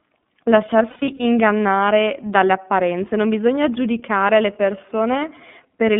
lasciarsi ingannare dalle apparenze, non bisogna giudicare le persone per il